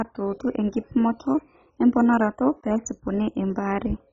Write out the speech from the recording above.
aatuutu enkipimoto emponaroto peesipuni embaare.